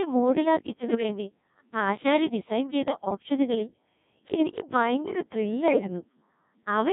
Modular കിച്ചണു വേണ്ടി ആശാരി ഡിസൈന്‍ ചെയ്ത ഓപ്ഷനുകളിൽ എനിക്ക് ഭയങ്കര ത്രില്‍ ആയിരുന്നു. അവ